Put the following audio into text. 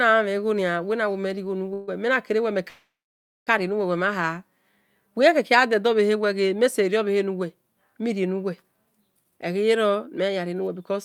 mena karie nuwe uwe mhan han uwiyan saghe de edobhehe nimhen rienuwe because